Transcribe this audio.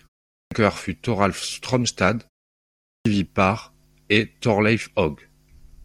vainqueur fut Thoralf Strømstad, suivi par et Thorleif Haug.